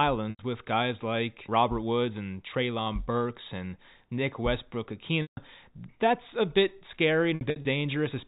islands with guys like Robert Woods and Treylon Burks and Nick Westbrook Aquina. That's a bit scary and a bit dangerous,